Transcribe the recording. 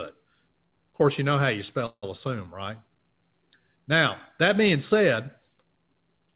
Of course, you know how you spell assume, right? Now, that being said,